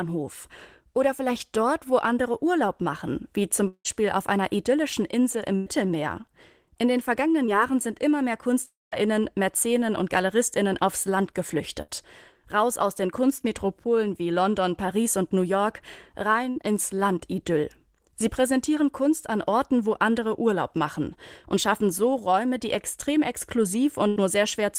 Bauernhof. Oder vielleicht dort, wo andere Urlaub machen, wie zum Beispiel auf einer idyllischen Insel im Mittelmeer. In den vergangenen Jahren sind immer mehr Kunsthändlerinnen, Mäzenen und Galeristinnen aufs Land geflüchtet. Raus aus den Kunstmetropolen wie London, Paris und New York, rein ins Landidyll. Sie präsentieren Kunst an Orten, wo andere Urlaub machen und schaffen so Räume, die extrem exklusiv und nur sehr schwer